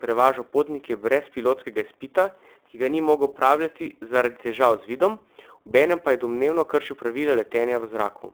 prevažal potnike brez pilotskega izpita, ki ga ni mogel opravljati zaradi težav z vidom, obenem pa je domnevno kršil pravila letenja v zraku.